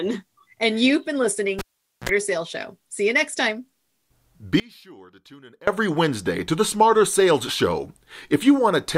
And you've been listening Smarter Sales Show. See you next time. Be sure to tune in every Wednesday to the Smarter Sales Show. If you want a tech